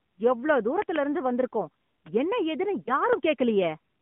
எவ்ளோ தூரத்துல இருந்து வந்திருக்கோம் என்ன ஏதுன்னு யாரும் கேட்கலையே